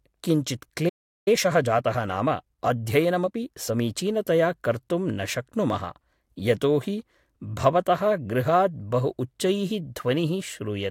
किञ्चित् क्लेशः जातः नाम अध्ययनमपि समीचीनतया कर्तुं न शक्नुमः यतोहि भवतः गृहात् बहु उच्चैः ध्वनिः श्रूयते